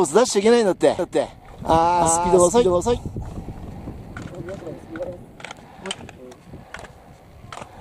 子出しちゃいけないんだってあースピードが遅い